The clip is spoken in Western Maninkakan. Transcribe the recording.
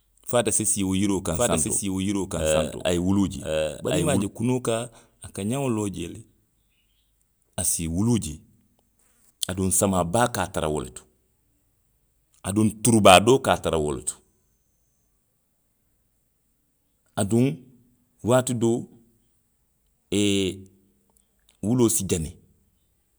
fo ate se sii wo yiroo kaŋ santo. oo a ye wuluu jee, bari i maŋ a je kunoo ka, ka ňeŋo loo jee le. a si wuluu jee. aduŋ samaa baa ka a tara wo le to, aduŋ turubaadoo ka a tara wo le to, aduŋ, waati doo, wuloo se jani,